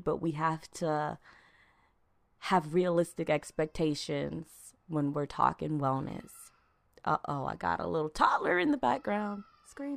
but we have to have realistic expectations when we're talking wellness uh oh, I got a little toddler in the background